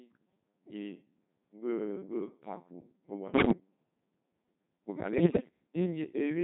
dye ḃoḃo pa ku ebwa to wogna le le ndye ewye